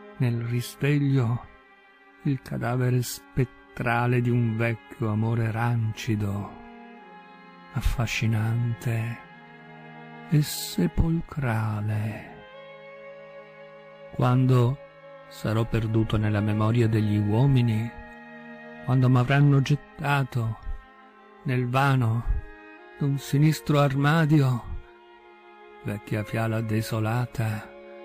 nel risveglio il cadavere spettrale di un vecchio amore rancido, affascinante e sepolcrale. Quando sarò perduto nella memoria degli uomini, quando m'avranno gettato nel vano d'un sinistro armadio, vecchia fiala desolata,